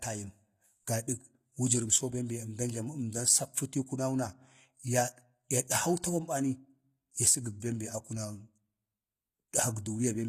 gada wujərəmso bem be əmdan jlamu əmdan sakfətu ii kunau na yadəhau tawan bani ya səgək bem be akunən ədhakak duniya bem